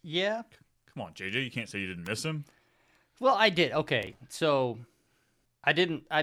Yeah. Come on, JJ, you can't say you didn't miss him. Well, I did. Okay, so I didn't. I